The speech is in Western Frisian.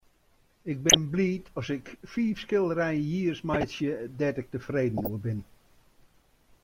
Ik bin bliid as ik fiif skilderijen jiers meitsje dêr't ik tefreden oer bin.